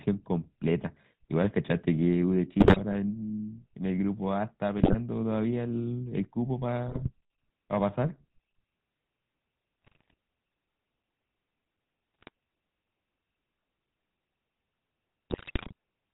completa. Igual, ¿cachaste que U de Chile ahora en, en el grupo A está peleando todavía el, el cupo para pasar?